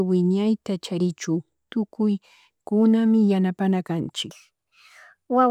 wiñayta charichun tukuykunami yanapani canchik,